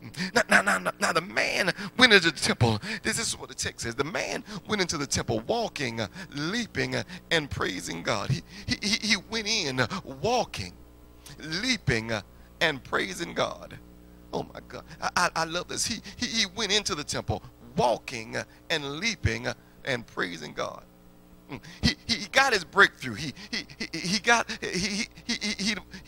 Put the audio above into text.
Now, now, now, now, the man went into the temple. This is what the text says. The man went into the temple walking, leaping, and praising God. He, he, he went in walking, leaping, and praising God. Oh my God. I, I, I love this. He, he, he went into the temple walking and leaping and praising God. Mm. He, he, got his breakthrough. He, he, he, he got, he, he, he, he,